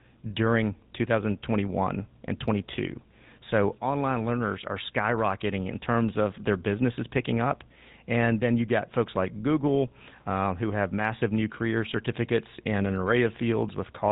during 2021 and 22. So online learners are skyrocketing in terms of their businesses picking up. And then you've got folks like Google uh, who have massive new career certificates in an array of fields with costs